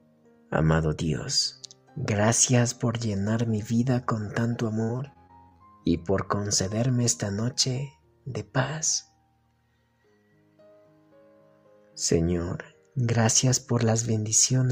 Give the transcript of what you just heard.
Amado Dios, gracias por llenar mi vida con tanto amor y por concederme esta noche de paz. Señor, gracias por las bendiciones